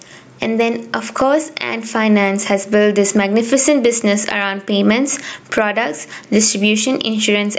and then of course Ant Financial has built this magnificent business around payments product distribution insurance